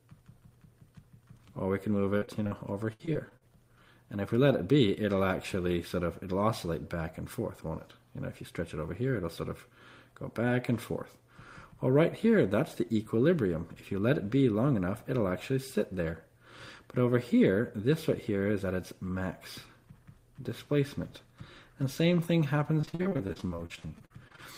Or we can move it, you know, over here. And if we let it be, it'll actually sort of, it'll oscillate back and forth, won't it? You know, if you stretch it over here, it'll sort of Go back and forth. Well, right here, that's the equilibrium. If you let it be long enough, it'll actually sit there. But over here, this right here is at its max displacement. And same thing happens here with this motion.